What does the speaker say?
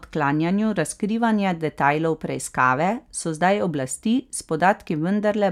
odklanjanju razkrivanja detajlov preiskave, so zdaj oblasti s podatki vendarle